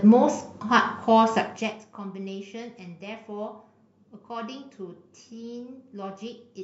most hardcore subject combination and therefore according to teen logic it's